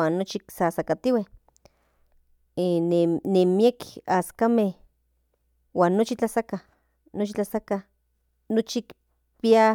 huan nochi sasakatihue nen miek azkame huan nochi tlasaka nochi kinpia